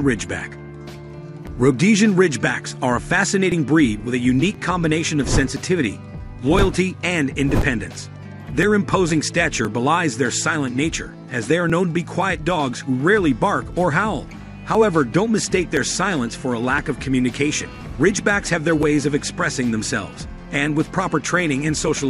Ridgeback Rhodesian Ridgebacks are a fascinating breed with a unique combination of sensitivity, loyalty, and independence. Their imposing stature belies their silent nature, as they are known to be quiet dogs who rarely bark or howl. However, don't mistake their silence for a lack of communication. Ridgebacks have their ways of expressing themselves, and with proper training and